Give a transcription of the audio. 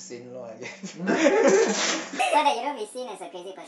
sane lor i guess so that you don't be seen as a crazy